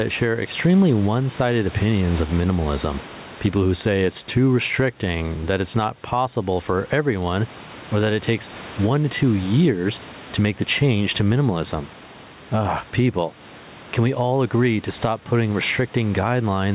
that share extremely one sided opinions of minimalism. People who say it's too restricting, that it's not possible for everyone, or that it takes one to two years to make the change to minimalism. Ugh, people, can we all agree to stop putting restricting guidelines